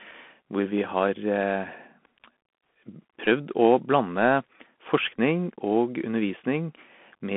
Hvor vi har prøvd å blande forskning og undervisning